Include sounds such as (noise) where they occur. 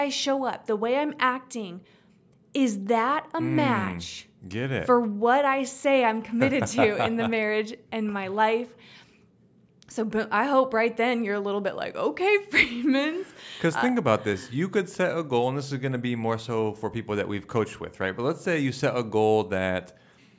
I show up, the way I'm acting, is that a mm. match? Get it. For what I say I'm committed to in the (laughs) marriage and my life so I hope right then you're a little bit like, okay, (laughs) Freeman's. Because uh, think about this. You could set a goal, and this is going to be more so for people that we've coached with, right? But let's say you set a goal that